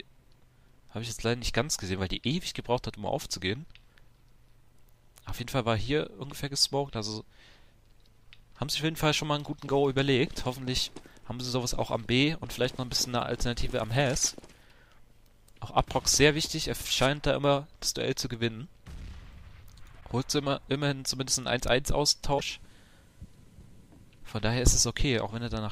habe ich jetzt leider nicht ganz gesehen, weil die ewig gebraucht hat, um aufzugehen. Auf jeden Fall war hier ungefähr gesmoked, also haben sie auf jeden Fall schon mal einen guten Go überlegt. Hoffentlich haben sie sowas auch am B und vielleicht noch ein bisschen eine Alternative am Has. Auch Abrox sehr wichtig, er scheint da immer das Duell zu gewinnen. Holt sie immer, immerhin zumindest einen 1-1-Austausch. Von daher ist es okay, auch wenn er danach